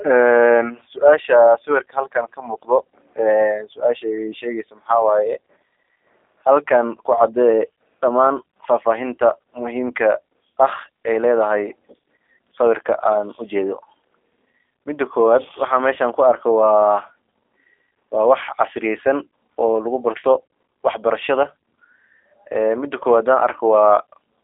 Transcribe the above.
Suasha sawirka halkan ka muuqdo suasha waxeey shegeysa halkan ku cadee damaan faahfaahinta muhiimka ah waxaan arko waa wax muhiim ah oo lagu barto wax barashada qaab